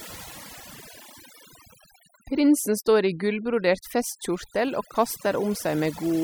Prinsen står i gullbrodert festkjortel og kaster om seg med